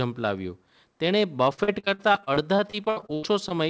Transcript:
ઝંપલાવ્યું તેણે બફેટ કરતાં અડધાથી પણ ઓછો સમય